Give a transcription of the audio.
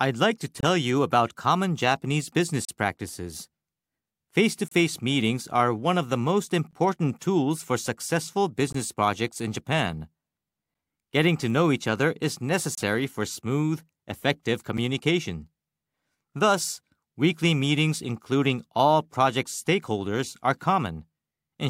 I'd like to tell you about common Japanese business practices. Face to face meetings are one of the most important tools for successful business projects in Japan. Getting to know each other is necessary for smooth, effective communication. Thus, weekly meetings including all project stakeholders are common,